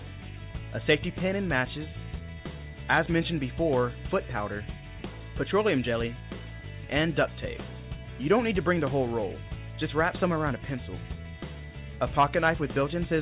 a safety pin and matches, as mentioned before, foot powder, petroleum jelly, and duct tape. You don't need to bring the whole roll, just wrap some around a pencil, a pocket knife with built-in